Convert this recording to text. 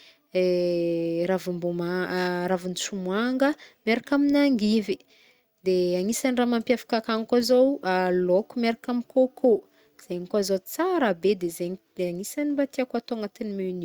e, ravomboma- ravintsomoanga miaraka amin'ny angivy. De agnisan'ny raha mampiavaka ankagny koa o zao laoko miaraka am côcô, zegny koa zao tsara be de zegny de agnisan'ny mba tiako atao agnatign'ny menu.